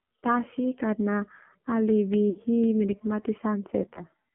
Tasi karna au lebih hi menikmati sunset.